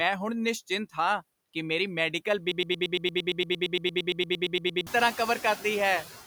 ਮੈਂ ਹੁਣ ਨਿਸਚਿੰਤ ਹਾਂ ਕਿ ਮੇਰੀ ਮੈਡੀਕਲ ਬੀਮਾ ਤਰ੍ਹਾਂ ਕਵਰ ਕਰਦੀ ਹੈ।